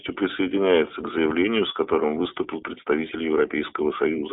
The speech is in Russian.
присоединяется к заявлению, с которым выступил представитель Европейского союза.